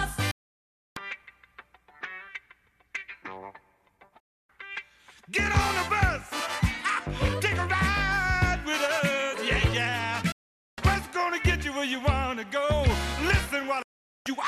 bus. Get on the bus. Take a ride with us. Yeah, yeah. Bus gonna get you where you wanna go. Listen while you